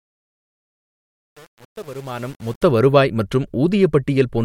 இதைப் பயன்படுத்த, மொத்த வருமானம், மொத்த வருவாய் மற்றும் ஊதியப் பட்டியல்